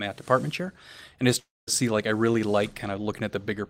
math department chair, and I see like I really like kind of looking at the bigger